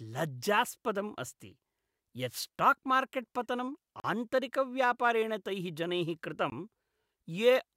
लज्जास्पदम् अस्ति यत् stock market पतनं आन्तरिकव्यापारेण तैः जनैः कृतं ये